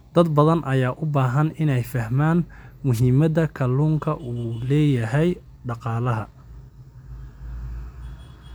Dad badan ayaa u baahan inay fahmaan muhiimadda kalluunka u leeyahay dhaqaalaha.